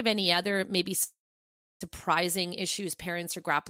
of any other maybe surprising issues parents are grappling